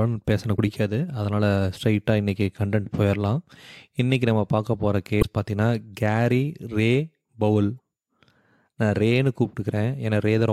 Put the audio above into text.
வளன்னு பேச எனக்கு பிடிக்காது அதனால் ஸ்ட்ரைட்டாக இன்றைக்கி கண்டென்ட் போயிடலாம் இன்றைக்கி நம்ம பார்க்க போகிற கேஸ் பார்த்திங்கன்னா கேரி ரே பவுல் நான் ரேன்னு கூப்பிட்டுக்கிறேன் ஏன்னா ரே தான்